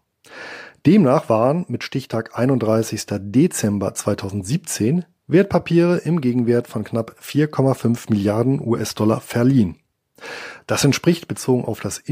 Demnach waren mit Stichtag 31. Dezember 2017 Wertpapiere im Gegenwert von knapp 4,5 Milliarden US-Dollar verliehen. Das entspricht bezogen auf das